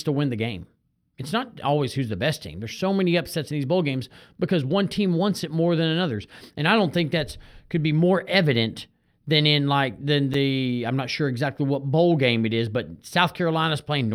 to win the game? It's not always who's the best team. There's so many upsets in these bowl games because one team wants it more than another's. And I don't think that's could be more evident than in like than the I'm not sure exactly what bowl game it is, but South Carolina's playing